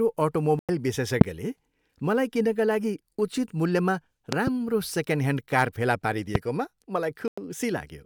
Automobile विशेषज्ञले मलाई किन्नका लागि उचित मूल्यमा राम्रो सेकेन्डह्यान्ड कार फेला पारिदिएकोमा मलाई खुसी लाग्यो।